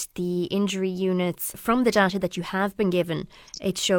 the injury units, from the data that you have been given, it shows